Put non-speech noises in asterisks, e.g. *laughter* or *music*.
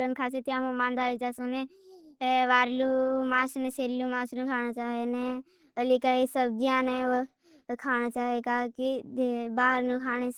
नुलन खासे ती आमों मान दाये। जासों ने *hesitation* वारलो मास ने सेल्लो मास नो खाना चाहे ने। अली काई सब्जियान ने खाना चाहे। काकि बाहर नो खाने